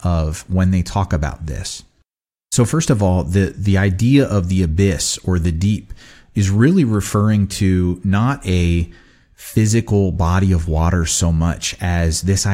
of when they talk about this. So, first of all, the, the idea of the abyss or the deep is really referring to not a physical body of water so much as this